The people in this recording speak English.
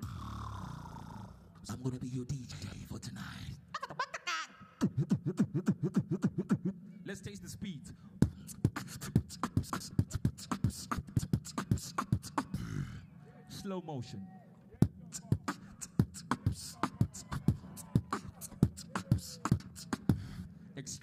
I'm gonna be your DJ for tonight. Let's taste the speed. Slow motion.